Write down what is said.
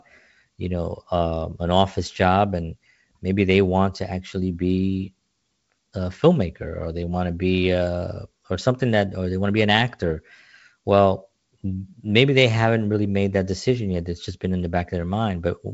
you know, uh, an office job, and maybe they want to actually be a filmmaker, or they want to be, uh, or something that, or they want to be an actor. Well, maybe they haven't really made that decision yet. It's just been in the back of their mind. But